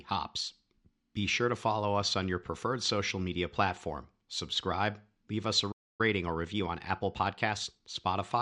hops. Be sure to follow us on your preferred social media platform. Subscribe, leave us a rating or review on Apple Podcasts, Spotify,